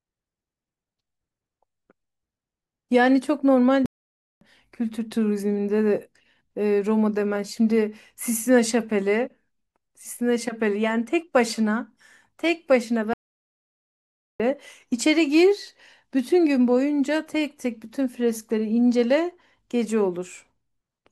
Yani çok normal Kültür turizminde de e, Roma demen. Şimdi Sistine Şapeli, Sistine Şapeli yani tek başına, tek başına bile içeri gir, bütün gün boyunca tek tek bütün freskleri incele, gece olur.